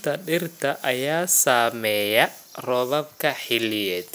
dhirta ayaa saameeya roobabka xilliyeed.